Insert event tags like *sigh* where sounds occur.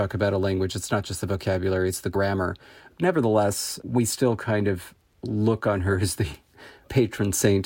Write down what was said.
talk about a language, it's not just the vocabulary, it's the grammar. Nevertheless, we still kind of look on her *laughs* as the patron saint